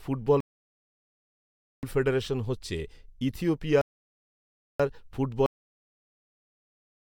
football federation হচ্ছে ইথিওপিয়ার ফুটবলের সংস্থা